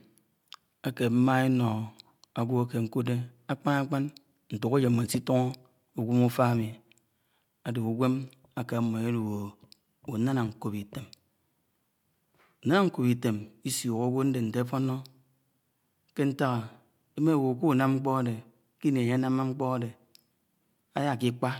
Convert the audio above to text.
áké ámmáh ínó ágẃọ áke ákud́e. Ákpānkpān ntūk aj̄en mṃoṇ ṇsitúhó úgwem úfá ámí áde uǵweṃ áke ámm̱ó elúhọ́ unáná nkó̱p Itém. Únáńa̱ ṉḱpo Itém ̱ ísiohọ́ aǵwo ̱ké nté áfọ́ṇ. Ké ñták? emáwó kúnám ṉkpó áde, kini ánye anámá nkpó áde Alákikpá.